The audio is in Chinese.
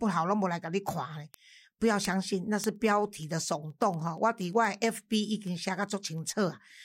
不好拢无来甲你看咧。不要相信，那是标题的耸动哈！我伫我 FB 已经写甲足清楚啊！